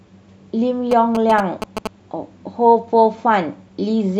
Lim Yong Liang Ho Poh Fun Lee